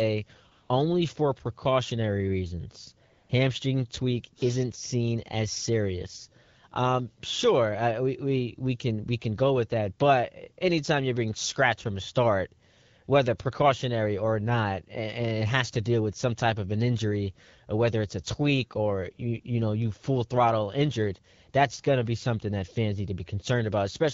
today only for precautionary reasons. Hamstring tweak isn't seen as serious. Um, sure, I, we, we we can we can go with that, but anytime you're being scratched from the start, whether precautionary or not, and it has to deal with some type of an injury, uh, whether it's a tweak or you you know you full throttle injured, that's gonna be something that fans need to be concerned about, especially